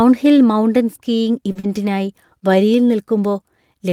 downhill mountain skiing ഇവന്‍റിനായി വരിയിൽ നിൽക്കുമ്പോ